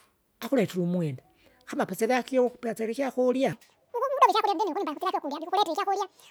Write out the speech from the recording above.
akuletire umwenda kama apo silakio ukupya silikyakurya, uvu udove ikyakurya ndini ukunyumba kusilakie ukurya vikuletera ikyakurya,